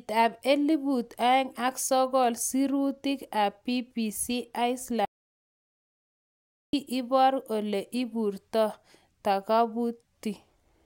elput aeng ak sokol sirutik ap BBC Iceland ipor ole ipurta Takabuti